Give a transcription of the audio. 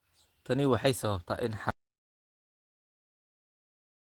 Tani waxay sababtaa in